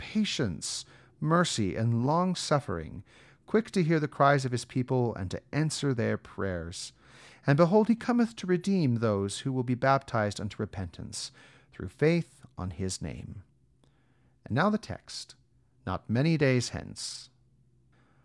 patience, mercy, and long suffering, quick to hear the cries of his people and to answer their prayers. And behold, he cometh to redeem those who will be baptized unto repentance, through faith on his name. And now the text. Not many days hence.